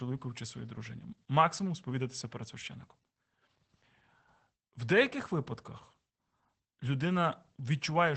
чоловіку чи своїй дружині. Максимум сповідатися перед священником. В деяких випадках людина відчуває,